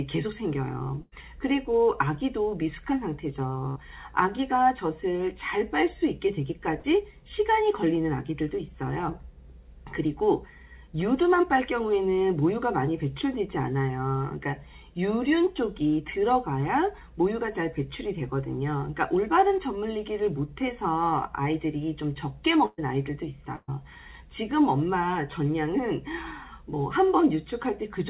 계속 생겨요. 그리고 아기도 미숙한 상태죠. 아기가 젖을 잘 빨 수 있게 되기까지 시간이 걸리는 아기들도 있어요. 그리고 유두만 빨 경우에는 모유가 많이 배출되지 않아요. 그러니까 유륜 쪽이 들어가야 모유가 잘 배출이 되거든요. 그러니까 올바른 젖물리기를 못해서 아이들이 좀 적게 먹는 아이들도 있어요. 지금 엄마 전량은 뭐 한 번 유축할 때 그